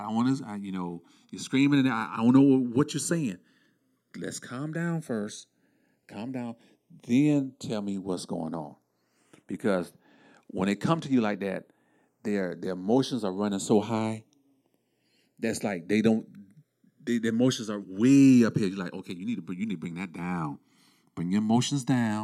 don't want to. You know, you're screaming, and I, I don't know what you're saying. Let's calm down first. Calm down. Then tell me what's going on, because when they come to you like that, their their emotions are running so high that's like they don't the, the emotions are way up here. You're like, okay, you need to bring, you need to bring that down. Bring your emotions down.